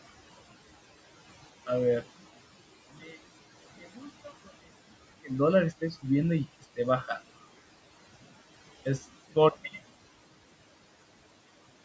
A ver, me, me gusta, pero me disgusta que el dólar esté subiendo y que esté bajando. Es porque.